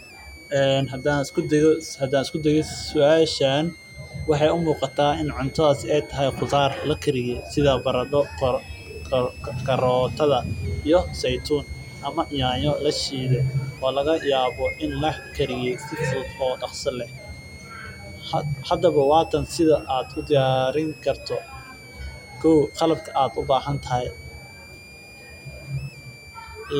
Hadaan isku dayo suashan taas aay tahay qudaar lakariyo iyo basal iyo nyanya sida aad kuridan leheed mararka qaar waxaa